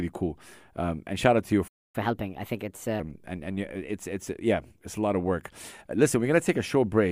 really cool. Um, and shout out to you for helping. I think it's, um, and, and it's, it's, yeah, it's a lot of work. Uh, listen, we're going to take a short break,